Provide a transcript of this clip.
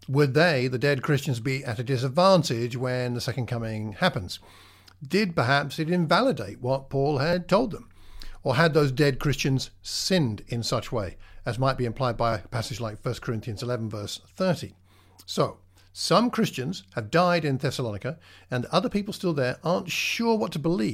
Would they, the dead Christians, be at a disadvantage when the second coming happens? Did perhaps it invalidate what Paul had told them? Or had those dead Christians sinned in such way as might be implied by a passage like 1 Corinthians 11, verse 30. So, some Christians have died in Thessalonica, and other people still there aren't sure what to believe